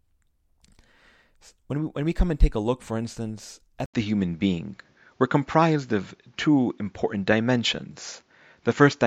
When we, when we come and take a look, for instance, at the human being, we're comprised of two important dimensions. The first